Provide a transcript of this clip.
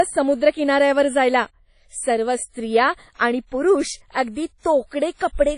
समुद्रकिनाऱ्यावर जायला. सर्व स्त्रिया आणि पुरुष अगदी तोकडे कपडे